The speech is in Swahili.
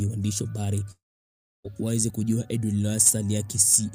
waandishi habari waweze kujua Edward Lowassa hali yake si